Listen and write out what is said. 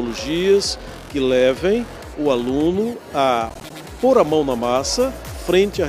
metodologias que levem o aluno a pôr a mão na massa frente à